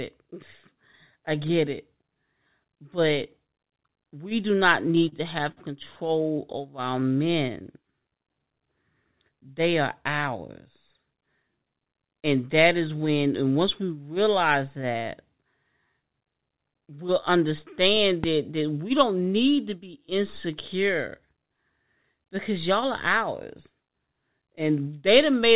it. I get it. But we do not need to have control over our men. They are ours. And that is when, and once we realize that, we'll understand that, that we don't need to be insecure because y'all are ours. And they done made